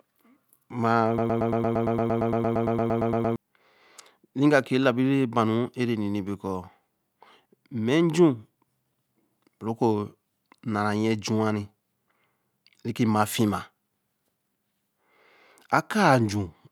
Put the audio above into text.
Mma re ga ke la bi re baru e rae nnī ba kor, mēeju be re kor nn̄e ra yen ju re, re rē ko ma fima a kāa ju